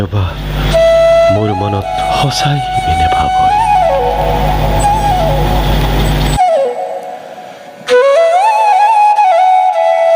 মোৰ মনত সঁচাই